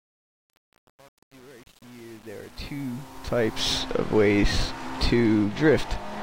yeah, what we're about to do right here, there are two types of ways to drift.